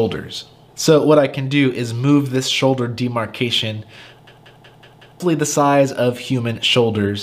shoulders. So what I can do is move this shoulder demarcation roughly the size of human shoulders.